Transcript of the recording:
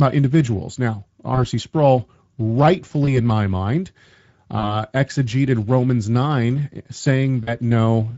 about individuals. Now, R.C. Sproul, rightfully in my mind, uh, exegeted Romans 9, saying that no,